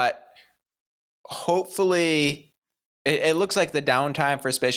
But hopefully, it, it, looks like the downtime for Spaceship